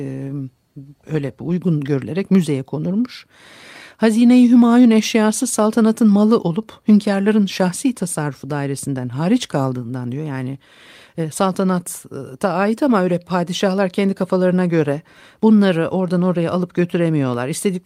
öyle uygun görülerek müzeye konurmuş. Hazine-i Hümayun eşyası saltanatın malı olup hünkârların şahsi tasarrufu dairesinden hariç kaldığından diyor. Yani e, saltanatta ait ama öyle padişahlar kendi kafalarına göre bunları oradan oraya alıp götüremiyorlar. istediklerini